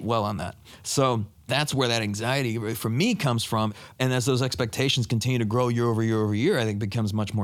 well on that. So that's where that anxiety for me comes from. And as those expectations continue to grow year over year over year, I think becomes much more